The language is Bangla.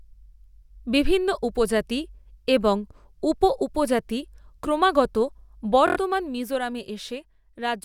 বিভিন্ন উপজাতি এবং উপ উপজাতি ক্রমাগত বর্তমান মিজোরামে এসে